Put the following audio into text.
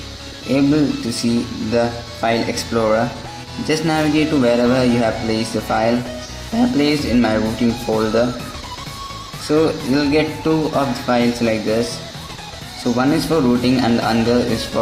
able to see the file explorer just navigate to wherever you have placed the file placed in my rooting folder so you'll get two of the files like this so one is for rooting and the other is for